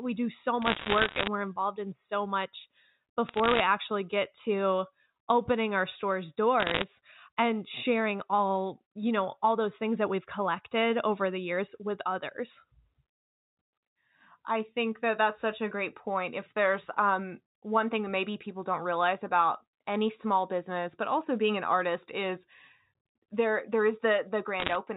we do so much work and we're involved in so much before we actually get to opening our store's doors and sharing all, you know, all those things that we've collected over the years with others. I think that that's such a great point. If there's um, one thing that maybe people don't realize about any small business, but also being an artist, is there there is the the grand opening